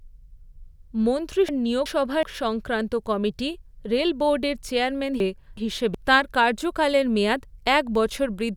মন্ত্রিসভার নিয়োগ সংক্রান্ত কমিটি, রেল বোর্ডের চেয়ারম্যান হিসেবে তাঁর কার্যকালের মেয়াদ, এক বছর